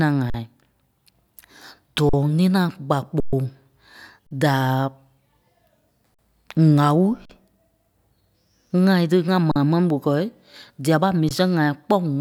nina-ŋai. Dɔɔ nina ɓà kpoŋ da ŋ̀âwu-ŋai tí mai mɛni mó kɛ́ dia ɓa mii sɛŋ-ŋai kpɔŋ